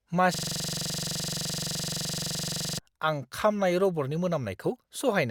मासिआ आं खामनाय रबरनि मोनामनायखौ सहायनो